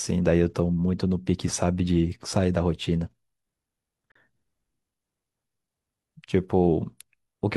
assim, daí eu tô muito no pique, sabe, de sair da rotina. Tipo, o que